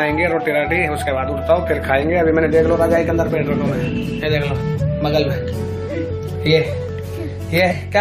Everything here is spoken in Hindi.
बनाएंगे रोटी राटी उसके बाद उठता हूँ फिर खाएंगे अभी मैंने देख लो राजा के अंदर बैठ रहा मैं ये देख लो मगल में ये ये क्या